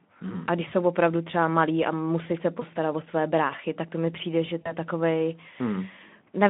Mm. A když jsou opravdu třeba malí a musí se postarat o své bráchy, tak to mi přijde, že to takovej... Mm